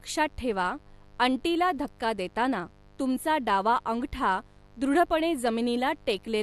लक्षात ठेवा, अंटीला धक्का देताना, तुमचा डावा अंगठा दृढपणे जमीनीला टेकलेला